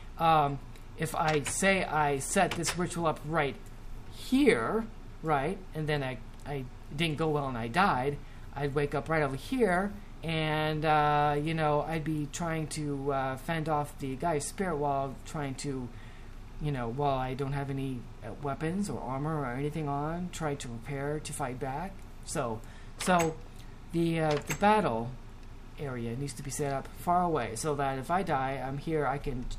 Um, if I say I set this ritual up right here, right, and then I, I didn't go well and I died, I'd wake up right over here and uh, you know I'd be trying to uh, fend off the Gaia spirit while trying to, you know, while I don't have any uh, weapons or armor or anything on, try to prepare to fight back. So, so the uh, the battle area needs to be set up far away so that if I die, I'm here, I can